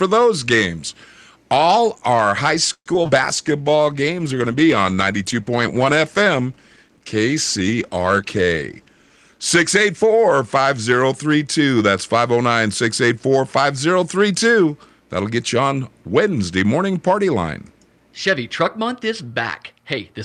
those games. All our high school basketball games are going to be on 92.1 FM, KCRK. 684 5032. That's 509 684 5032. That'll get you on Wednesday morning party line. Chevy Truck Month is back. Hey, this